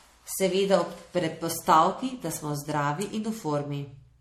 Seveda ob predpostavki, da smo zdravi in v formi.